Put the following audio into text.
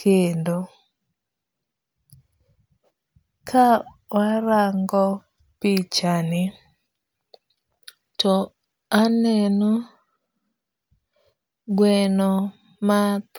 Kendo ka warango pichani to aneno gweno ma